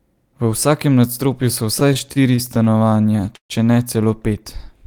V vsakem nadstropju so vsaj štiri stanovanja, če ne celo pet.